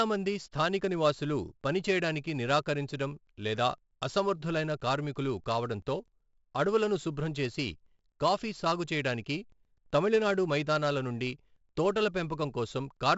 మంది స్థానిక నివాసులు పని చేయడానికి నిరాకరించడం లేదా అసమర్థులైన కార్మికులు కావడంతో అడవులను శుభ్రం చేసి కాఫీ సాగు చేయడానికి తమిళనాడు మైదానాల నుండి తోటల పెంపకం కోసం